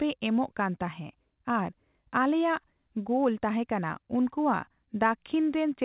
ᱮ ᱮᱢᱚᱜ ᱠᱟᱱᱛᱟᱦᱮ ᱟᱨ ᱟᱞᱮᱭᱟᱜ ᱜᱳᱞ ᱛᱟᱦᱮ ᱠᱟᱱᱟ ᱩᱱᱠᱩᱣᱟᱜ ᱫᱟᱠᱽᱠᱷᱤᱱ ᱨᱮᱱ